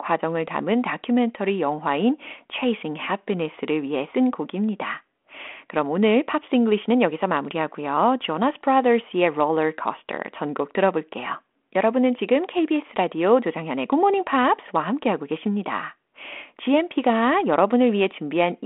과정을 담은 다큐멘터리 영화인 Chasing Happiness를 위해 쓴 곡입니다. 그럼 오늘 팝스 잉글리시는 여기서 마무리하고요. 조나스 브라더스의 롤러코스터 전곡 들어볼게요. 여러분은 지금 KBS 라디오 조정현의 굿모닝 팝스와 함께하고 계십니다. GMP가 여러분을 위해 준비한